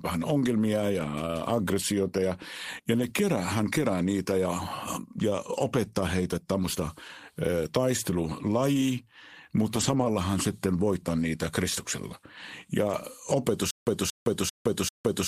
vähän ongelmia ja aggressioita. Ja, ja ne kerää, hän kerää niitä ja, ja opettaa heitä tämmöistä taistelulaji, mutta samalla hän sitten voittaa niitä Kristuksella. Ja opetus sitten